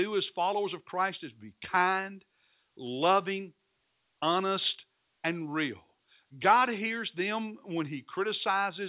do as followers of Christ is be kind, loving, honest, and real. God hears them when he criticizes,